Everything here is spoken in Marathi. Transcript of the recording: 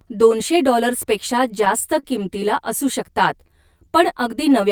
दोनशे डॉलर्सपेक्षा जास्त किमतीला असू शकतात, पण अगदी